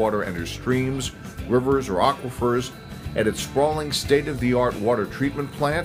enters streams, rivers, or aquifers at its sprawling state of the art water treatment plant